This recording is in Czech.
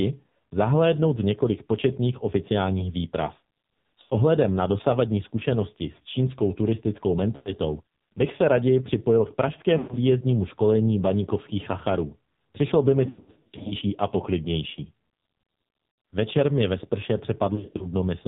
zahlédnout několik početných oficiálních výprav. S ohledem na dosavadní zkušenosti s čínskou turistickou mentalitou bych se raději připojil k pražskému výjezdnímu školení baníkovských chacharů. Přišlo by mi to bezpečnější a poklidnější. Večer mě ve sprše přepadly trudnomyslné